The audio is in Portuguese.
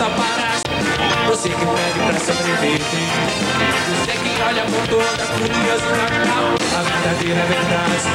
para né? Você que pede pra sobreviver Você que olha com toda curiosidade a verdadeira verdade